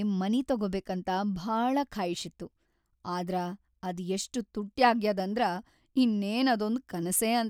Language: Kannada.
ಮನಿ ತೊಗೊಬೇಕಂತ ಭಾಳ ಖಾಯ್ಷಿತ್ತು, ಆದ್ರ ಅದ್‌ ಎಷ್ಟ್‌ ತುಟ್ಯಾಗ್ಯಾದಂದ್ರ ಇನ್ನೇನ್‌ ಅದೊಂದ್ ಕನಸೇ